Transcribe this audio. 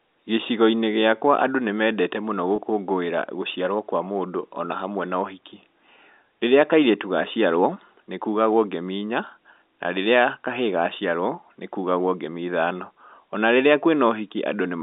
Gĩcigo-inĩ gĩakwa andũ nĩ mendete mũno gũkũngũĩra gũciarwo kwa mũndũ, o na hamwe na ũhiki. Rĩria kairĩtu gaciarwo, nĩ kugagwo ngemi inya, na rĩrĩa kahĩ gaciarwo, nĩ kugagwo ngemi ithano. O na rĩrĩa kwĩna ũhiki, andũ nĩ